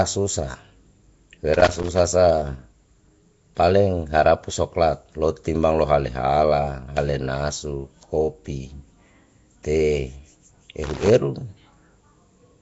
susa wera susa sa paleng harap soklat lo timbang lo hale hala hale nasu kopi te ehu eru